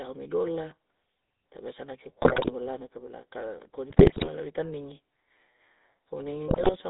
daungi' golla' ta' biasa nakke' kurangi' gollana nakubilang kah' kodi' to' tanning'ngi kemudiian injo'